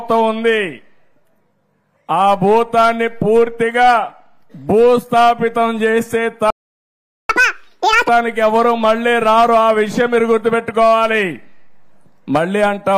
భూతం ఉంది ఆ భూతాన్ని పూర్తిగా భూస్థాపితం చేస్తే తప్ప ఈ రాష్ట్రానికి ఎవరు మళ్లీ రారు ఆ విషయం మీరు గుర్తుపెట్టుకోవాలి మళ్లీ అంటా